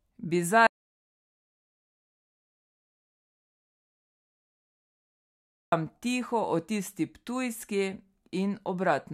Bizarno tam tiho o tisti ptujski in obratno.